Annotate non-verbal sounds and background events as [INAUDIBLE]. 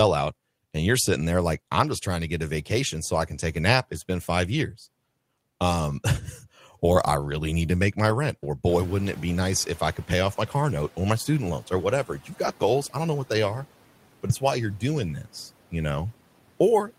sellout. And you're sitting there like, I'm just trying to get a vacation so I can take a nap. It's been five years. Um, [LAUGHS] or I really need to make my rent, or boy, wouldn't it be nice if I could pay off my car note or my student loans or whatever. You've got goals. I don't know what they are but it's why you're doing this, you know? Or